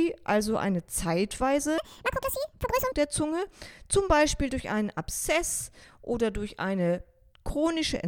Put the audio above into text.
also eine zeitweise Makroglossie, Vergrößerung der Zunge, zum Beispiel durch einen Abszess oder durch eine chronische